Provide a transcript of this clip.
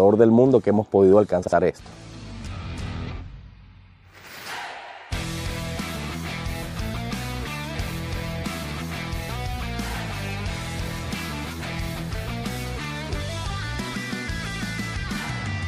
del mundo, que hemos podido alcanzar esto.